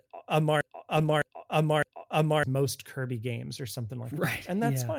most Kirby games or something like right. that. And that's yeah.